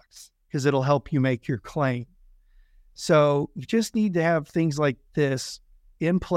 box because it'll help you make your claim. So you just need to have things like this in